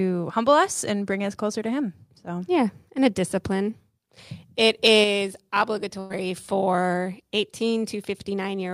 to humble us and bring us closer to Him. So, yeah, and a discipline. It is obligatory for 18 to 59 year